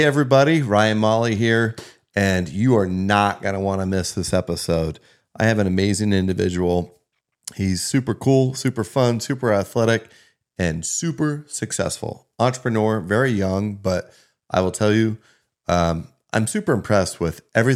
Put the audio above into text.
everybody, Ryan Molly here, and you are not going to want to miss this episode. I have an amazing individual. He's super cool, super fun, super athletic, and super successful. Entrepreneur, very young, but I will tell you, um, I'm super impressed with everything